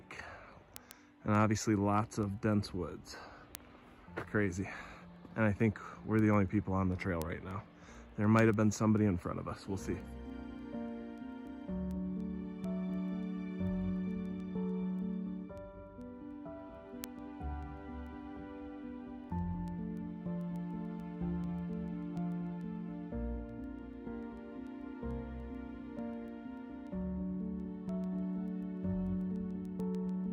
hike. And obviously lots of dense woods. Crazy. And I think we're the only people on the trail right now. There might have been somebody in front of us. We'll see.